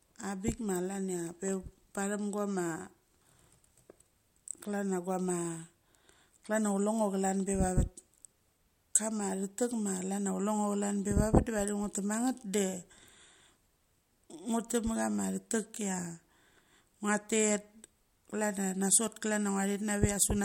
abik ma klin chia pe pathem gua ma klan chia guama klan chia kule ngo klan pevavat. Kama chetek ma klan chia chule ngo klan pevavat vadi ngua teck ma ngat de ngua teck ma chama theteck. Ngua tet klan chia nasot klan chia ngua chet nave chia